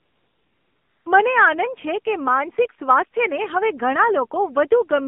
મને આનંદ છે કે માનસિક સ્વાસ્થ્યને હવે ઘણા લોકો વધુ